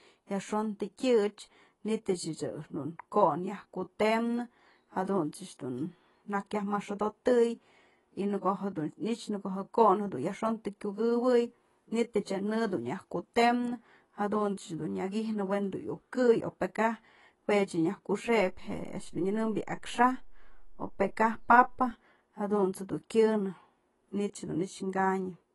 yajxon të tyët's manytë ëch jedun ko'o nyaj kutëmnë, jadunt's ëch jak yaj mëxodotëy y në ko'o jedun i'ixë në ko'o je ko'on yajxon të kyukëwëy manytë je në naj kutemnë jadun jedun nyak ijnë wën du iukë këy o p¨]e kaj jue je nyaj kuxëb, je a'ax dun nyënëmbyë akxa'aj o pë kaj papa jadut's dun kyëne, manich dun nëkxë kanyë.